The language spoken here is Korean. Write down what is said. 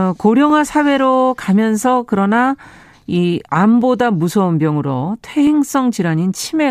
어, 고령화 사회로 가면서 그러나 이 암보다 무서운 병으로 퇴행성 질환인 치매가